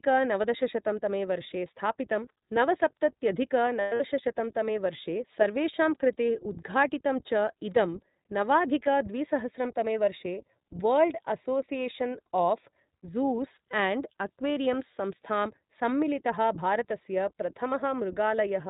नवदशशतं तमे वर्षे स्थापितं नवसप्तत्यधिक नवदशशतं तमे वर्षे सर्वेषां कृते उद्घाटितं च इदं, नवाधिक द्विसहस्रं तमे वर्षे world association of zoos and aquariums सम्स्थां सम्मिलितः भारतस्य प्रथमः मृगालयः